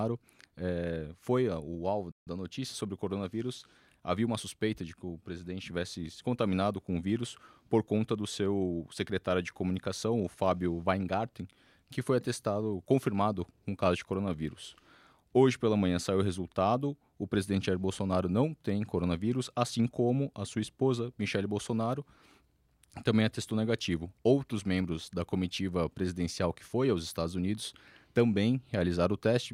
é, foi o alvo da notícia sobre o coronavírus. Havia uma suspeita de que o presidente tivesse se contaminado com o vírus por conta do seu secretário de comunicação, o Fábio Weingarten, que foi atestado, confirmado com um caso de coronavírus. Hoje pela manhã saiu o resultado, o presidente Jair Bolsonaro não tem coronavírus, assim como a sua esposa, Michele Bolsonaro, também atestou negativo. Outros membros da comitiva presidencial que foi aos Estados Unidos também realizaram o teste.